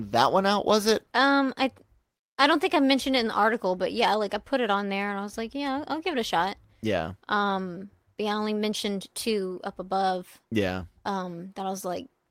that one out, was it? Um, I, I don't think I mentioned it in the article, but yeah, like I put it on there and I was like, yeah, I'll give it a shot. Yeah. Um, I only mentioned two up above. Yeah. Um, that I was like,